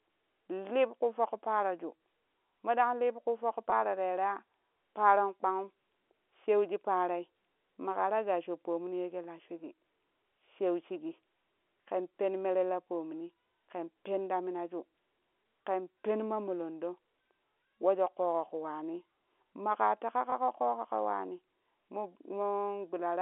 lip kufok paarojum modang lip kufok paaro teraa paaron kpangum shew shik paaro maka ta gasho pomun ye ke la shwiji sheu shigi kɛn pen mere la pomuni ken pen ta minayu ken pen mamolondo wejo ƙoƙo ƙvi waani maka teƙa ƙaƙo ƙoƙaƙo waani mo moon gulara